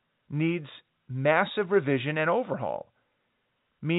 needs massive revision and overhaul,